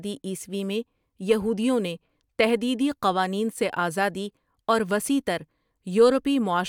صدی عیسوی میں یہودیوں نے تحدیدی قوانین سے آزادی اور وسیع تر یورپی معاشرہ